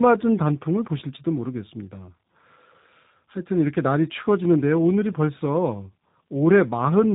맞은 단풍을 보실지도 모르겠습니다. 하여튼 이렇게 날이 추워지는데요. 오늘이 벌써 올해